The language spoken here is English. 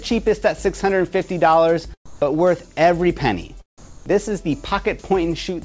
cheapest at $650, but worth every penny. This is the pocket point and shoot